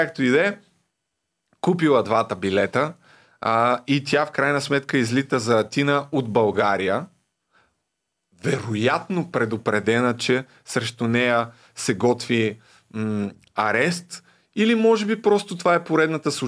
както иде, Купила двата билета. А, и тя в крайна сметка излита за Атина от България. Вероятно предупредена, че срещу нея се готви м- арест, или може би просто това е поредната